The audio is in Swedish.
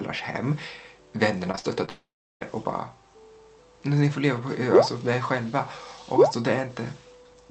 föräldrars hem. Vännerna stöttat er och bara... Ni får leva på, alltså, med er själva. Och alltså det är inte...